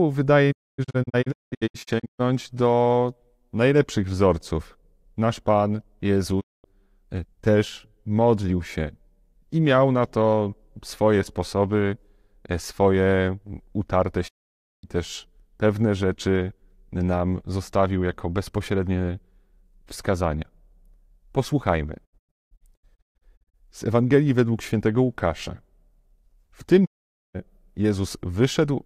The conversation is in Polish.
wydaje mi się, że najlepiej sięgnąć do najlepszych wzorców. Nasz Pan Jezus e, też modlił się i miał na to swoje sposoby, e, swoje utarte też pewne rzeczy nam zostawił jako bezpośrednie wskazania. Posłuchajmy. Z Ewangelii według świętego Łukasza. W tym Jezus wyszedł